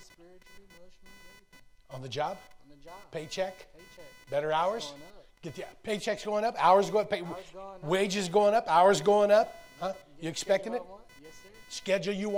Spiritually, spiritually, emotionally, everything. On the job? On the job. Paycheck? Paycheck. Better hours? Get the paychecks going up, hours, go up, pay, hours going up, wages going up, hours going up. Huh? You expecting it? One? schedule you